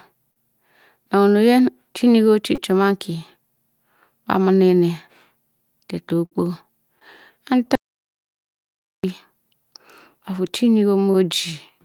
nang oned oyen chi nyi ge o-chi chiom anke, ba-min a ene, tete o-kpo kantig byi ba fuu, chi nyi ke o mu o-jyi